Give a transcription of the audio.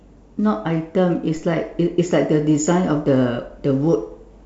not item it's like it's like the design of the the wood